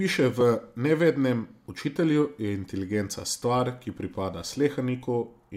piše v Nevednem učitelju, je inteligenca stvar, ki pripada sleherniku